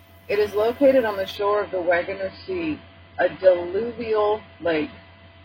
It is located on the shore of the Waginger See, a diluvial lake.